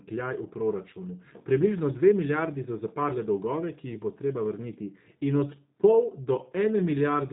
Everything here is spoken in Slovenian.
v proračunu, približno dve milijardi za zapadle dolgove, ki jih bo treba vrniti, in od pol do ene milijarde